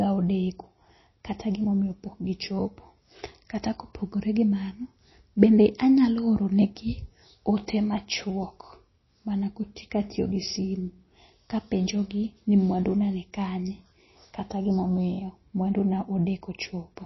odeko. Kata gima omiyo pok gichopo. Kata kopogore gi mano, bende anyalo ooro negi oote machuok mana katiyo gi simu kapenjogi ni mwandu ga nikanye kata gima omiyo mwandu na odeko chopo.